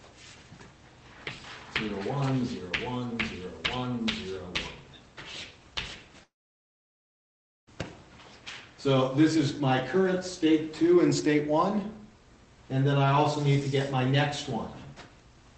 one, zero, one, zero, one, zero, so this is my current state two and state one. And then I also need to get my next one.